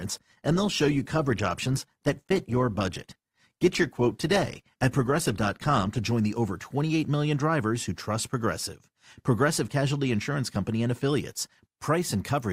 and they'll show you coverage options that fit your budget. Get your quote today at progressive.com to join the over 28 million drivers who trust Progressive. Progressive Casualty Insurance Company and Affiliates. Price and coverage